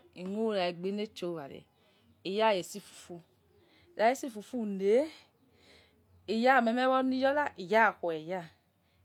yole sho owa re ira itse fufu ikha itse fufu le iya meme liyo na iyakhuya